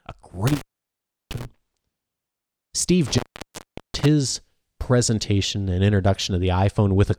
a great Steve his presentation and introduction of the iPhone with a